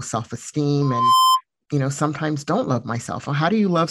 self esteem and, you know, sometimes don't love myself. Well, how do you love